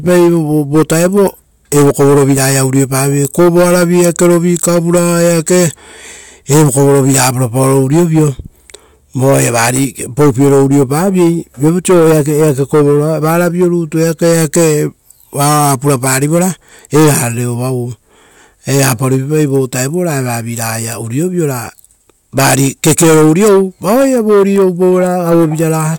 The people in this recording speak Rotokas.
pa vo vutao evo kovoro ragaia uriovio. Reasi pa vo vutao evo kovoro ragaia uriovio, koroavi, eakerovi kavura eake. evo kovoro viraga purapaoro uriovio. Vao ia oia vari, poupe oro urio paviei. Viapau oiso eake kovoroa, varao rutu eake varao ora purapa rivora evarare ovauu. Evapa ruipapai vovutao raa evavi ragaia uriovio ra, vari kekeoro uriou vari oaia vori oupauera aue vira raga